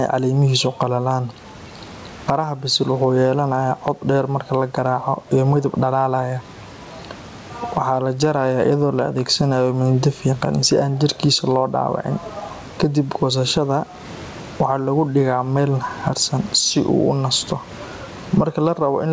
ay caleemihiisu qalalayaan. Qaraha bisil wuxuu yeelanayaa cod dheer marka la garaaco iyo midab dhalaalaya. Waxaa la jarayaa iyadoo la adeegsanayo mindi fiiqan, si aan jirkiisa loo dhaawicin. Ka dib goosashada, waxaa lagu dhigaa meel hadhsan si uu u nasto. Marka la rabo in